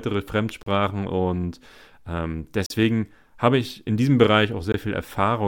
weitere Fremdsprachen und ähm, deswegen habe ich in diesem Bereich auch sehr viel Erfahrung,